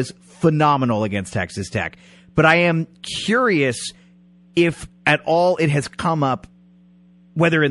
phenomenal against Texas Tech. But I am curious if at all it has come up, whether in